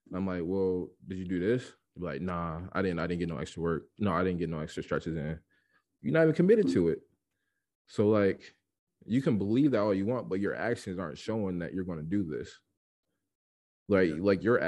and I'm like, "Well, did you do this?" They're like, "Nah, I didn't. I didn't get no extra work. No, I didn't get no extra stretches in." you're not even committed to mm-hmm. it. So like you can believe that all you want, but your actions aren't showing that you're going to do this. Like, yeah. like your